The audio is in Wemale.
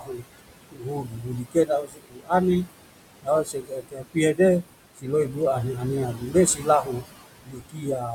uhudi hudi kena abis e u anit dawa sege agukai piha de siloi duwa ane anea ndesi lahu likia